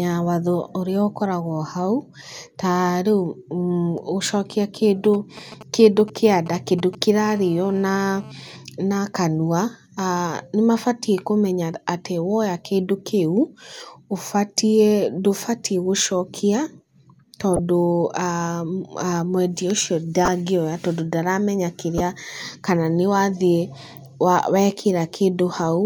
watho ũrĩa ũkorawo hau, ta rĩu gũcokia kĩndũ kĩndũ kĩa nda kĩndũ kĩrarĩo na kanua, nĩ mabatiĩ kũmenya atĩ woya kĩndũ kĩu, ũbatie ndũbatiĩ gũcokia tondũ mwendia ũcio ndangĩoya tondũ ndaramenya kĩrĩa kana nĩ wathiĩ wekĩra kĩndũ hau,